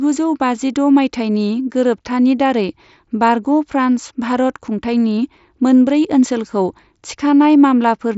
जिगुजौ बाजिद' मायथाइनि गोरोबथानि दारै, बारग' फ्रान्स भारत खुंथाइनि मोनब्रै ओनसोलखौ थिखानाय मामलाफोरनि